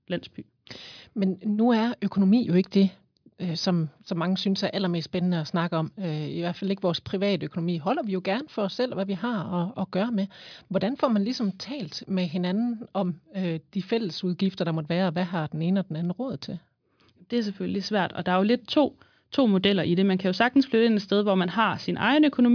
landsby. Men nu er økonomi jo ikke det, øh, som, som mange synes er allermest spændende at snakke om. Øh, I hvert fald ikke vores private økonomi. Holder vi jo gerne for os selv, hvad vi har at, at gøre med. Hvordan får man ligesom talt med hinanden om øh, de fælles udgifter, der måtte være, og hvad har den ene og den anden råd til? Det er selvfølgelig svært, og der er jo lidt to to modeller i det. Man kan jo sagtens flytte ind et sted, hvor man har sin egen økonomi,